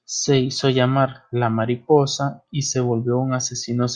Se hizo llamar la "mariposa" y se volvió un asesino